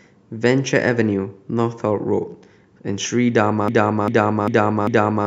Venture Avenue Northolt Road and Sri Darma